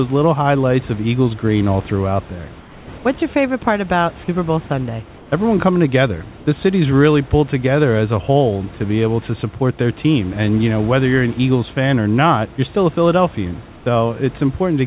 little highlights of Eagles green all throughout there. What's your favorite part about Super Bowl Sunday? Everyone coming together. The city's really pulled together as a whole to be able to support their team. And, you know, whether you're an Eagles fan or not, you're still a Philadelphian. So it's important to